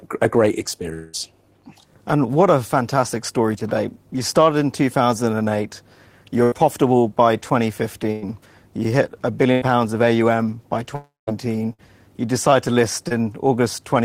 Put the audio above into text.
a great experience. And what a fantastic story today. You started in 2008, you're profitable by 2015, you hit a billion pounds of AUM by 2019, you decide to list in August